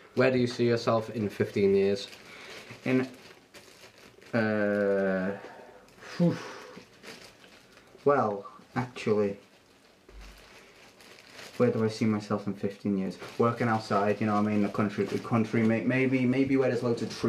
where do you see yourself in 15 years? In, uh, well, actually, where do I see myself in 15 years? Working outside, you know what I mean? The country, the country, maybe, maybe where there's loads of